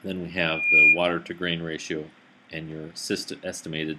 Then we have the water to grain ratio and your system, estimated